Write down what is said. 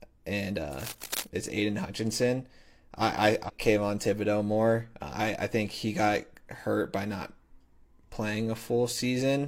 and uh, is Aidan Hutchinson. I, I, Kayvon Thibodeaux more. I, I think he got hurt by not playing a full season.